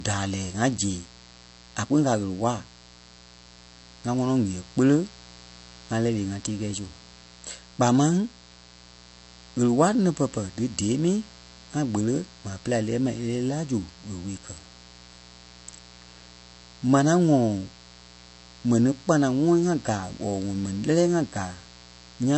da a lɛɛ ŋa zee a kpîŋ káa a ɣele-waa ŋa ŋɔnɔ ɣi-ɣe kpele ŋa lɛɛ líi ŋá tii kɛɛ sui kpaa máŋ ɣele-wala ne pɛ-pɛ dí dee mi ŋa kpele maa pela e lɛɛ mai e lɛ́ɛ la zu ɣele-wulii e kɛ. Manaa ŋɔ mɛni kpanaŋɔɔ ŋɔ gaa or ŋɔ mɛni lɛlɛɛ ŋa gaa ńyãa